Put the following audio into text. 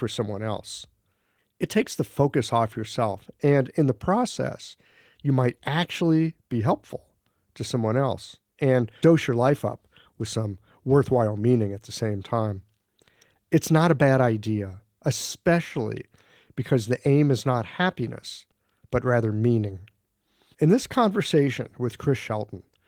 someone else. It takes the focus off yourself, and in the process, you might actually be helpful to someone else and dose your life up with some worthwhile meaning at the same time. It's not a bad idea, especially because the aim is not happiness, but rather meaning. In this conversation with Chris Shelton,